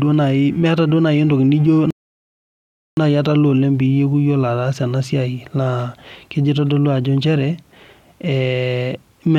nai meata duo nai entoki nijo italaa oleng' peaku iyiolo ataasa enasiai naa keji eitodolu ajo nchere eeh